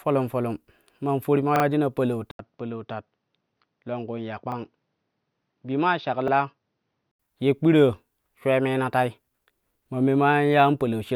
folon folon man fori man wejina palau tat palau tal longku in ya kpang bi maa shakla ye kpira shwe meena tai man me man wa ya an palau